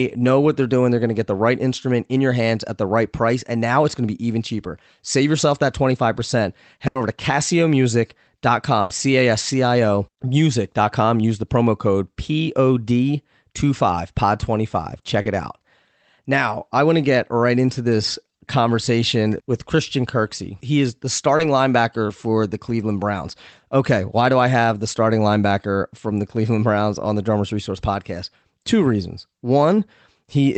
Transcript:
know what they're doing. They're going to get the right instrument in your hands at the right price, and now it's going to be even cheaper. Save yourself that 25%. Head over to Cascio Music com. C A S C I O, music.com. Use the promo code POD25, POD25. Check it out. Now, I want to get right into this conversation with Christian Kirksey. He is the starting linebacker for the Cleveland Browns. Okay, why do I have the starting linebacker from the Cleveland Browns on the Drummers Resource podcast? Two reasons. One, he